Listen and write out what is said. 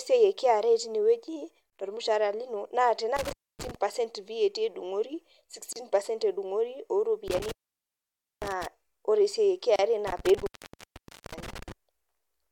esiai e KRA teine wueji tolmushaara lino, naa tanaa percent VAT edung'ori oo iropiani ore KRA